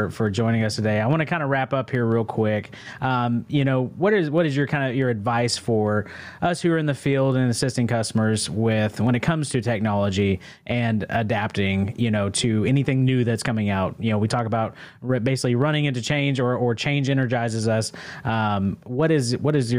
for joining us today. I want to kind of wrap up here real quick. Um, you know, what is what is your kind of your advice for us who are in the field and assisting customers with when it comes to technology and adapting, you know, to anything new that's coming out? You know, we talk about basically running into change or or change energizes us. Um, what is what is